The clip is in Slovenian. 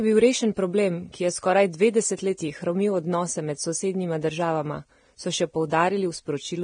bil rešen problem, ki je skoraj dve desetletji hromil odnose med sosednjima državama, so še poudarili v sporočilu